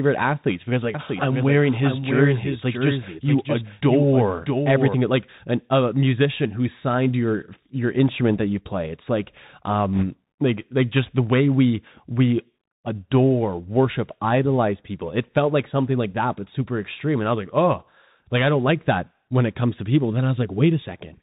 athletes because like I'm wearing his jersey. It's like just you adore everything like an, a musician who signed your your instrument that you play. It's like um like like just the way we we adore, worship, idolize people. It felt like something like that, but super extreme. And I was like, oh, like I don't like that when it comes to people. Then I was like, wait a second.